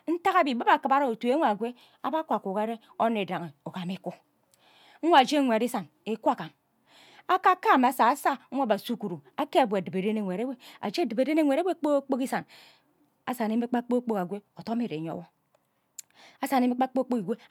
ntaghe egbi be abe akibe otu enwe akwo aka kwa akugore anno idangi igam iku nkwa aje nkwed igan iku agam akakayo mme asasa ayo ase iguru akeb nwo nkwed enwe akwo isa asawa mme odom ire iyewo asani mme gba kpor kpork akwo